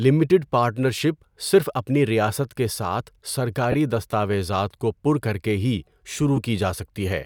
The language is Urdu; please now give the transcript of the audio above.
لمیٹڈ پارٹنرشپ صرف اپنی ریاست کے ساتھ سرکاری دستاویزات کو پُر کر کے ہی شروع کی جا سکتی ہے۔